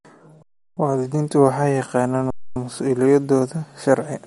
Waalidiintu waxay yaqaaniin mas'uuliyadooda sharci.